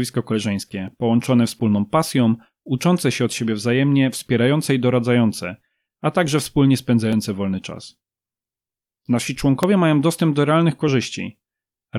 koleżeńskie, połączone wspólną pasją, uczące się od siebie wzajemnie, wspierające i doradzające, a także wspólnie spędzające wolny czas. Nasi członkowie mają dostęp do realnych korzyści.